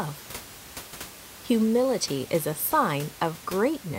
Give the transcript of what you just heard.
love. Humility is a sign of greatness.